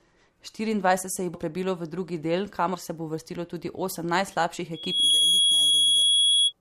Štiriindvajset se jih prebilo v drugi del, kamor se bo uvrstilo tudi osem najslabših ekip iz elitne evrolige.